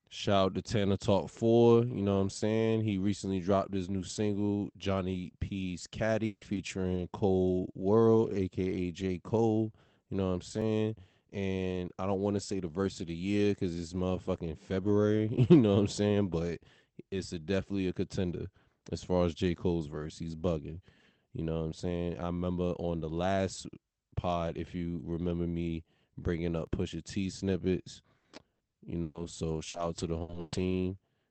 Shout out to Tana Talk 4, you know what I'm saying? He recently dropped his new single, Johnny P's Caddy, featuring Cole World, aka J. Cole, you know what I'm saying? And I don't want to say the verse of the year because it's motherfucking February, you know what I'm saying? But it's a, definitely a contender as far as J. Cole's verse. He's bugging, you know what I'm saying? I remember on the last pod, if you remember me bringing up Pusha T snippets you know. So shout out to the home team